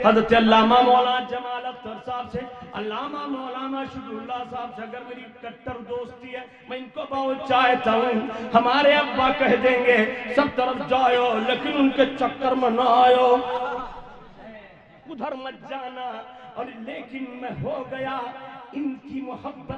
हजरत अल्लामा मौलाना जमाल अख्तर साहब से अल्लामा मौलाना शुगुल्ला साहब से अगर मेरी कट्टर दोस्ती है मैं इनको बहुत चाहता हूँ हमारे अब्बा कह देंगे सब तरफ जाओ लेकिन उनके चक्कर में ना आयो उधर मत जाना और लेकिन मैं हो गया इनकी मोहब्बत